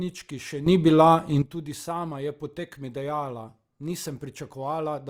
stopnički še ni bila in tudi sama je po tekmi dejala: "Nisem pričakovala,